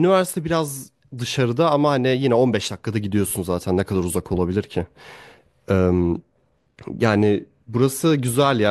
üniversite biraz dışarıda ama hani yine 15 dakikada gidiyorsun zaten ne kadar uzak olabilir ki? Ee, yani burası güzel